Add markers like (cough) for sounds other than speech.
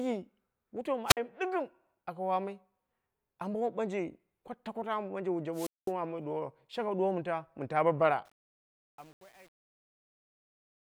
yiki, wutau ma ayim ɗɨgɨm aka wammai ambo mamu ɓanje kwata kwata ambo mamu ɓanje wu jaɓowu (unintelligible) shakam ɗuwa minta bo baa bara am koi ayik, am koi yanga am